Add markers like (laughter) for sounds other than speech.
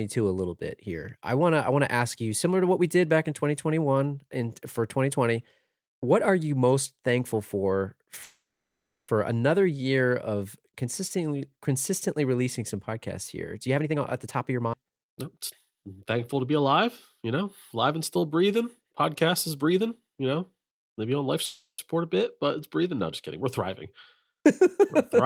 a little bit here. I want to I want to ask you similar to what we did back in 2021 and for 2020, what are you most thankful for for another year of consistently consistently releasing some podcasts here? Do you have anything at the top of your mind? Thankful to be alive, you know, alive and still breathing. Podcast is breathing, you know maybe on life support a bit, but it's breathing. No, just kidding. We're thriving. We're (laughs)